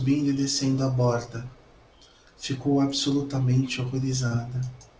subindo e descendo a borda?, ficou absolutamente horrorizada.